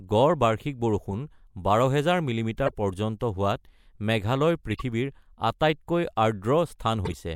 গড় বাৰ্ষিক বৰষুণ ১২,০০০ মিলিমিটাৰ পৰ্যন্ত হোৱাত মেঘালয় পৃথিৱীৰ আটাইতকৈ আৰ্দ্ৰ স্থান হৈছে৷